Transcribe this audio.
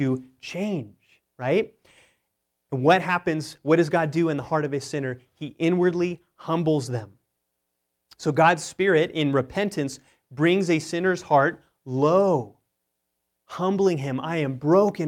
to change, right? And what happens? What does God do in the heart of a sinner? He inwardly humbles them. So God's Spirit in repentance brings a sinner's heart low, humbling him. I am broken